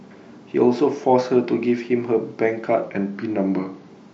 he also forced her to give him her bank card and pin number